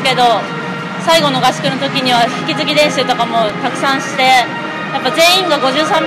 けど最後の合宿の時には引き継ぎ練習とかもたくさんしてやっぱ全員が53